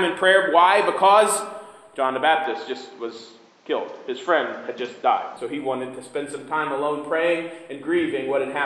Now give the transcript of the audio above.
in prayer. Why? Because John the Baptist just was killed. His friend had just died. So he wanted to spend some time alone praying and grieving what had